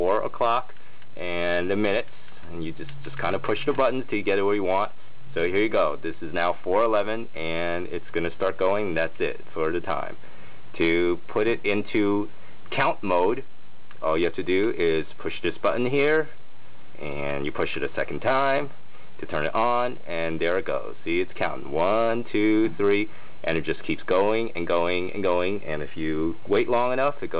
4 o'clock and the minutes and you just, just kind of push the buttons to get it where you want. So here you go. This is now 4.11 and it's going to start going. That's it for the time. To put it into count mode, all you have to do is push this button here and you push it a second time to turn it on, and there it goes. See, it's counting. One, two, three, and it just keeps going and going and going, and if you wait long enough, it